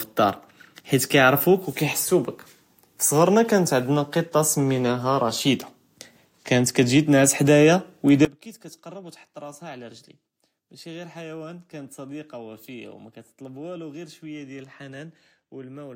פְדָאר חִית כִּיעְרפו ו כִּיחסו בִּכּ, פי צּגרנא כאנת ענדנא קטָּה סְמִינאהא רָשִידָה, כאנת כִּתגִ׳י תְנְעַס חְדַאיָא ו אִידַא בכִּית כִּתְקְרַבּ תְחֻט רָאסהא עלא רְגְ׳לִי, מאשי ע׳יר חיוואן כאנת צּדיקָה ופִיָה ו מא תְטְלַבּ וואלו ע׳יר שׁוִויא דיאל לחנאן ו למא ו